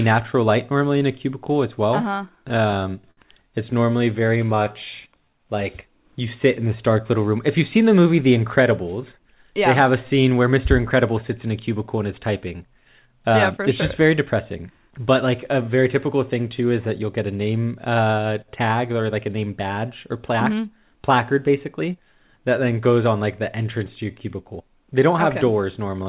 natural light normally in a cubicle as well. Uh-huh. Um, it's normally very much like you sit in this dark little room. If you've seen the movie The Incredibles, yeah. they have a scene where Mr. Incredible sits in a cubicle and is typing. Um, yeah, for it's sure. just very depressing. But like a very typical thing too is that you'll get a name uh, tag or like a name badge or plaque, mm-hmm. placard basically, that then goes on like the entrance to your cubicle. They don't have okay. doors normally.